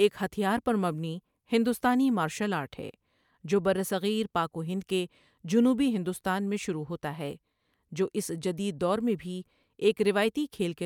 ایک ہتھیار پر مبنی ہندوستانی مارشل آرٹ ہے جو برصغیر پاک و ہند کے جنوبی ہندوستان میں شروع ہوتا ہے جو اس جدید دور میں بھی ایک روایتی کھیل کے